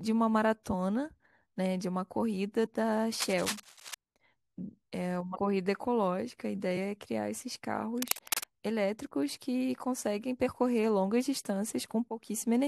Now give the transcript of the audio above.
de uma maratona, né, de uma corrida da Shell. É uma corrida ecológica. A ideia é criar esses carros elétricos que conseguem percorrer longas distâncias com pouquíssima